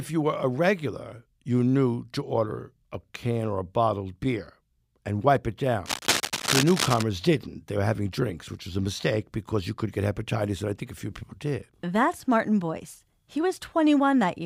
you were a regular, you knew to order a can or a bottled beer and wipe it down. The newcomers didn't. They were having drinks, which was a mistake because you could get hepatitis, and I think a few people did. That's Martin Boyce. He was 21 that